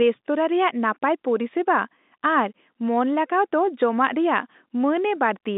restaurant ᱨᱮᱭᱟᱜ ᱱᱟᱯᱟᱭ ᱯᱚᱨᱤᱥᱮᱵᱟ ᱟᱨ ᱢᱚᱱ ᱞᱟᱜᱟᱣ ᱫᱚ ᱡᱚᱢᱟᱜ ᱨᱮᱭᱟᱜ ᱢᱟᱹᱱᱮ ᱵᱟᱹᱲᱛᱤᱼᱟ